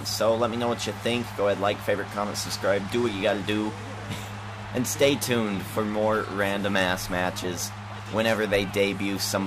so let me know what you think. Go ahead, like, favorite, comment, subscribe, do what you gotta do. And stay tuned for more random ass matches. Whenever they debut somebody